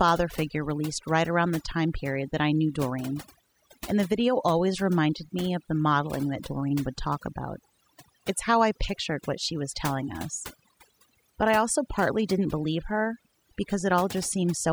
father figure released right around the time period that I knew Doreen, and the video always reminded me of the modeling that Doreen would talk about. It's how I pictured what she was telling us. But I also partly didn't believe her because it all just seemed so